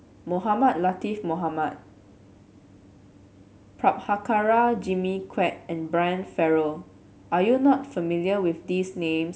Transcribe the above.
Mohamed Latiff Mohamed Prabhakara Jimmy Quek and Brian Farrell are you not familiar with these names